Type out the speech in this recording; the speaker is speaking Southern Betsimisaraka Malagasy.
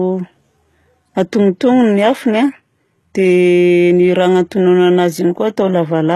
antognontogniny ny afony a dia ny raha agnatonoana anazy igny koa atao lavalava